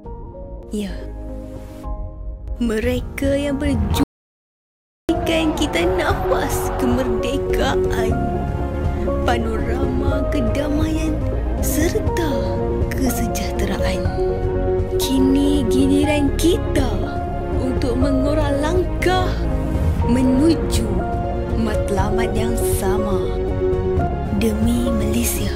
Ya. Mereka yang berjuang memberikan kita nafas kemerdekaan, panorama kedamaian serta kesejahteraan. Kini giliran kita untuk mengorak langkah menuju semangat yang sama demi Malaysia